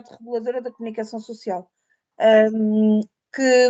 reguladora da comunicação social, hum, que